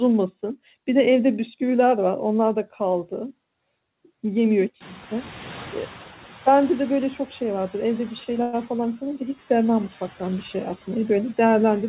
bozulmasın. Bir de evde bisküviler var. Onlar da kaldı. Yemiyor kimse. E, Bende de böyle çok şey vardır. Evde bir şeyler falan kalınca hiç sevmem mutfaktan bir şey atmayı. Böyle değerlendirip